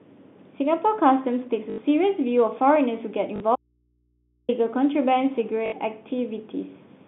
Singapore Customs takes a serious view foreigners to get involved illegal contraband cigarette activities